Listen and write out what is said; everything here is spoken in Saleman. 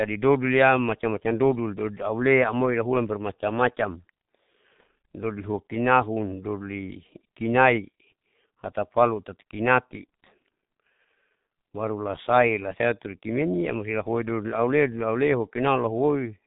jadi doduliam macam macam dodoli, dodoli aulea amoi iyahulan bermacam macam dodolihoun kinahu dodoli kinahi hatapalu tati kinati barula sai lasaiti timenia huedodol aulea lokinahun lahuoi